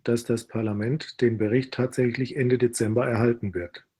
dass das Parlament den Bericht tatsächlich Ende Dezember erhalten wird.